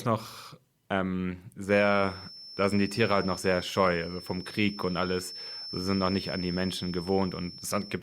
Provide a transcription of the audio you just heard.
noch ähm, sehr, da sind die Tiere halt noch sehr scheu, also vom Krieg und alles sind noch nicht an die Menschen gewohnt und es gibt